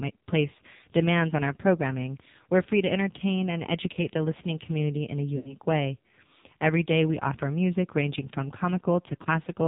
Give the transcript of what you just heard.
might place demands on our programming, we're free to entertain and educate the listening community in a unique way. Every day we offer music ranging from comical to classical,